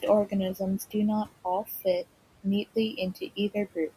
organisms do not all fit neatly into either group,